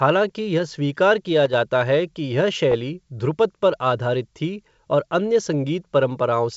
हालाँकि यह स्वीकार किया जाता है कि यह शैली ध्रुपद पर आधारित थी और अन्य संगीत परंपराओं